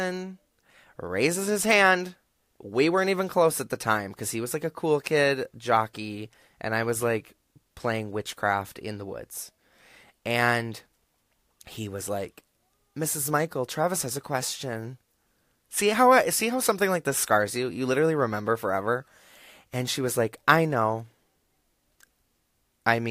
raises his hand. We weren't even close at the time because he was like a cool kid jockey, and I was like playing witchcraft in the woods. And he was like, Mrs. Michael, Travis has a question. See how see how something like this scars you? You literally remember forever. And she was like, "I know." I